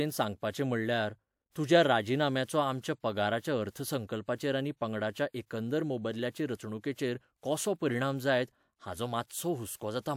सांगपाचें म्हणल्यार, तुज्या राजीनाम्याचो आमच्या पगाराच्या अर्थसंकल्पाचेर आनी पंगडाच्या एकंदर मोबदल्याचे रचणुकेचेर कसो परिणाम जायत हाचो मातसो हुसको जाता